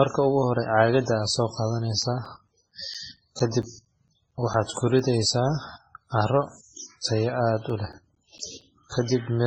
marka igu hore caagada ayaa soo qadaneysaa ,kadib waxaad ku rideysaa carro tayo aad u leh kadib